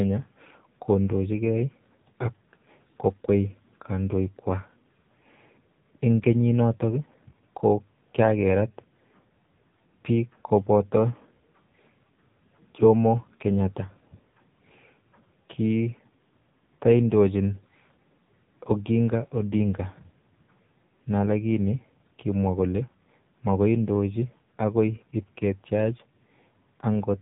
Kenya kondochige ak kokwei kandoikwak. Eng' kenyinotok i, ko kikakerat piik kopoto Jomo Kenyatta. Kitaindochin Oginga Odinga lakini kimwa kole makoi indochi akoi ipketyach angot